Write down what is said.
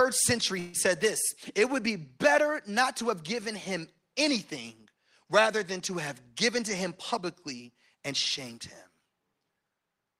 century said this It would be better not to have given him anything rather than to have given to him publicly and shamed him.